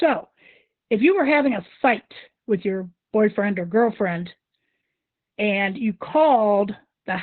So, if you were having a fight with your boyfriend or girlfriend and you called the